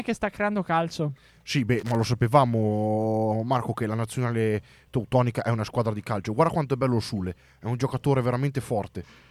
che sta creando calcio. Sì, beh, ma lo sapevamo Marco che la nazionale teutonica è una squadra di calcio. Guarda quanto è bello Sule, è un giocatore veramente forte